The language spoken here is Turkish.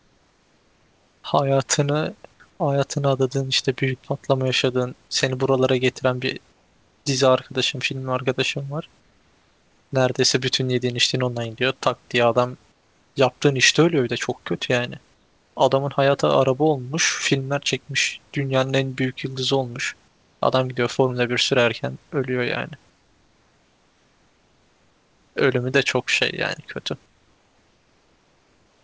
hayatını hayatını adadığın işte büyük patlama yaşadığın seni buralara getiren bir dizi arkadaşım film arkadaşım var. Neredeyse bütün yediğin içtiğin ondan gidiyor. Tak diye adam yaptığın işte ölüyor bir de çok kötü yani. Adamın hayata araba olmuş, filmler çekmiş, dünyanın en büyük yıldızı olmuş. Adam gidiyor Formula 1 sürerken ölüyor yani. Ölümü de çok şey yani kötü.